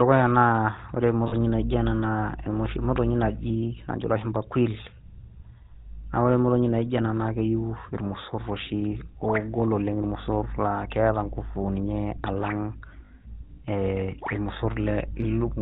dukuya naa ore emotinyi naijo ena naa enoshi motonyi naji najo lashumpa quell naa ore emotinyi naijo ena naa keyieu oshi ilmosor oshi oogol oleng, ilmosor laa keeta ngufu alang' ilmosor le lukunku,